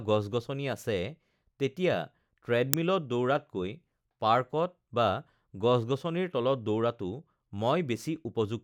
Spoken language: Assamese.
গছ-গছনি আছে তেতিয়া ট্ৰেডমিলত দৌৰাতকৈ পাৰ্কত বা গছ-গছনিৰ তলত দৌৰাটো মই বেছি উপযুক্ত